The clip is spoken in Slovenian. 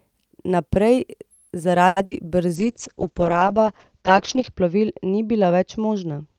Naprej zaradi brzic uporaba takšnih plovil ni bila več možna.